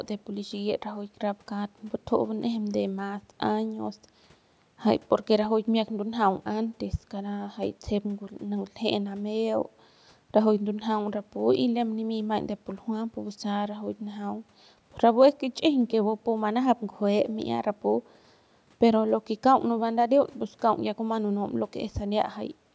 li xikit rajuik rakat butju'u bun'ejem de mas años jay porque rajuik miak ndunjaung antes kara jay tsejep ngulje'e lameu rajuik ndunjaung rapue y le nimi de pu ljua pu busa rajuik njaung pus rapu es kich'ijiñ que bupu manajap ngujue mi'ia rapu pero lo que kaung nubam ndarium ya es nunum saria